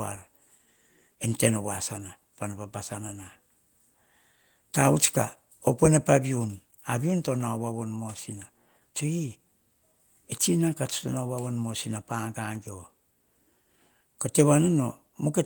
buar en tenowasana pano papasa nana tavuts ka opuene pa viun to nao wavoni en mosina ka tsue ei tsina kats to nao wavoni en mosina